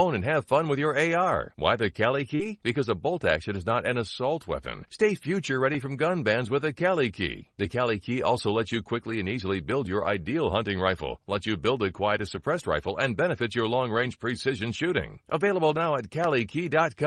own, and have fun with your AR. Why the Kelly key? Because a bolt action is not an assault weapon. Stay future ready from gun bans with a Kelly key. The Kelly key also lets you quickly and easily build your ideal hunting rifle, lets you build a quiet suppressed rifle, and benefits your long-range precision shooting. Available now at CaliKey.com